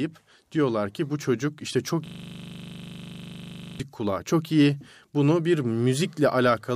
diyorlar ki bu çocuk işte çok müzik kulağı çok iyi. Bunu bir müzikle alakalı